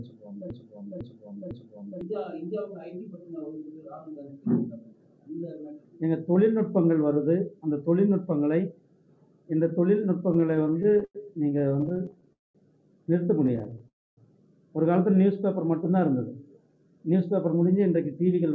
எங்கள் தொழில்நுட்பங்கள் வருது அந்த தொழில்நுட்பங்களை இந்த தொழில்நுட்பங்களை வந்து நீங்கள் வந்து நிறுத்த முடியாது ஒரு காலத்தில் நியூஸ் பேப்பர் மட்டும்தான் இருந்தது நியூஸ் பேப்பர் முடிஞ்சு இன்றைக்கு டிவிகள்